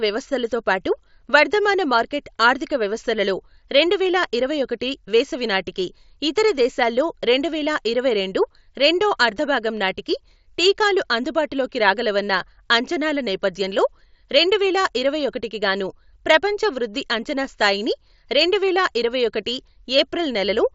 వ్యవస్థలతోపాటు వర్ధమాన మార్కెట్ ఆర్థిక వ్యవస్థలలో రెండు వేల ఇరవై ఒకటి వేసవినాటికి, ఇతర దేశాల్లో రెండు వేల ఇరవై రెండు రెండో అర్థభాగంనాటికి టీకాలు అందుబాటులోకి రాగలవన్న అంచనాల నేపథ్యంలో రెండు వేల ఇరవై ఒకటికి గాను ప్రపంచ వృద్ధి అంచనా స్థాయిని రెండు వేల ఇరవై ఒకటి ఏప్రిల్ నెలలో